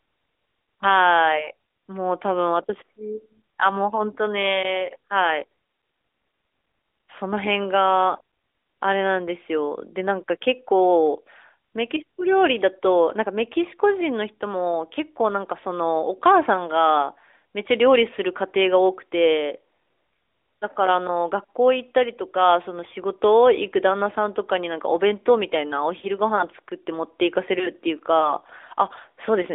はい。もう多分私、あ、もう本当ね、はい。その辺があれなんですよ。で、なんか結構、メキシコ料理だと、なんかメキシコ人の人も結構なんかそのお母さんがめっちゃ料理する家庭が多くて、だからあの学校行ったりとかその仕事を行く旦那さんとかになんかお弁当みたいなお昼ご飯作って持っていかせるっていうかあそうです